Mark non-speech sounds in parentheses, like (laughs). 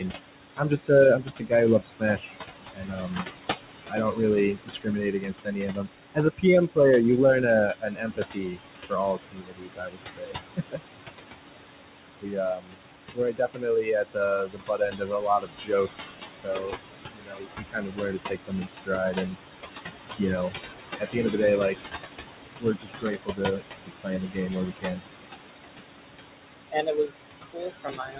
mean, I'm just a I'm just a guy who loves Smash, and um, I don't really discriminate against any of them. As a PM player, you learn a, an empathy for all communities, I would say. (laughs) we um we're definitely at the the butt end of a lot of jokes, so you know, we kind of learn to take them in stride and you know, at the end of the day like we're just grateful to to be playing the game when we can. And it was cool from my own